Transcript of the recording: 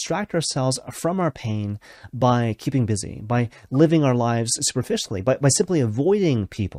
distract ourselves from our pain by keeping busy, by living our lives superficially, by, by simply avoiding people.